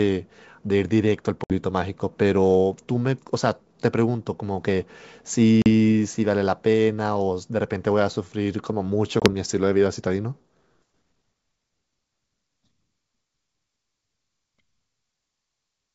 de, de ir directo al pueblito mágico, pero tú me, o sea, te pregunto como que si, si vale la pena o de repente voy a sufrir como mucho con mi estilo de vida citadino.